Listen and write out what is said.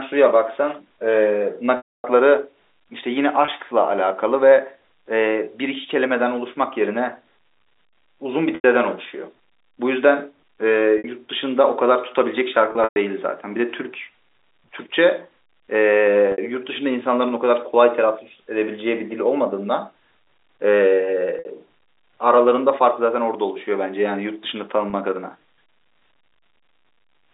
Aksu'ya baksan e, nakaratları işte yine aşkla alakalı ve e, bir iki kelimeden oluşmak yerine uzun bir dizeden oluşuyor. Bu yüzden e, yurt dışında o kadar tutabilecek şarkılar değil zaten. Bir de Türk Türkçe e, yurt dışında insanların o kadar kolay telaffuz edebileceği bir dil olmadığından e, aralarında fark zaten orada oluşuyor bence yani yurt dışında tanınmak adına.